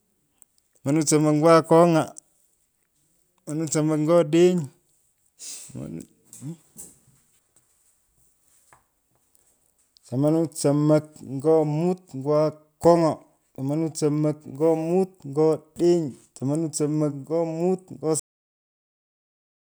Tomanut somok nyo akong’a. tamanut somok nyo odeny. tamanut somak nye somok. tamanut somok nyo angwan. tamanut somok nyo. ut nyo okong’a. tamanut somok nyo mut nyo odeny. tamanut somok nyo mut nye somok